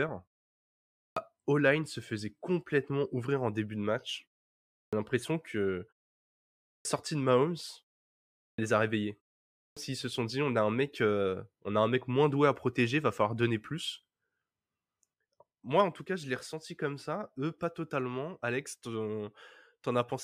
La o se faisait complètement ouvrir en début de match. l'impression que sortie de Mahomes, les a réveillés. s'ils se sont dit, on a un mec, on a un mec moins doué à protéger, va falloir donner plus. Moi, en tout cas, je l'ai ressenti comme ça. Eux, pas totalement. Alex, ton, T'en as pensé